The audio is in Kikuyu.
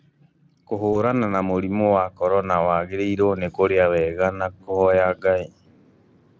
Kũharana na mũrimũ wa corona wagĩrĩirwo nĩ kũrĩa wega na kũhoya Ngai